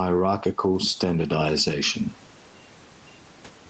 hierarchical standardization.